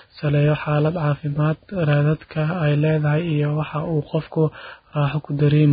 iyo mustaqbalka